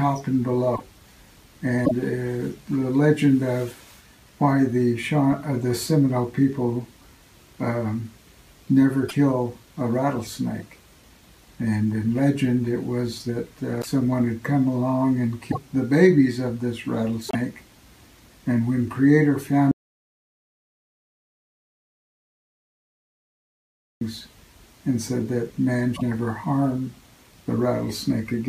top and below, and uh, the legend of why the, uh, the Seminole people um, never kill a rattlesnake. And in legend, it was that uh, someone had come along and killed the babies of this rattlesnake. And when Creator found fangs and said that man never harm the rattlesnake